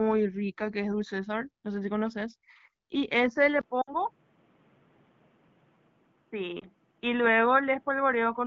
rica que es Dulce César, no sé si conoces. Y ese le pongo, sí. Y luego le espolvoreo con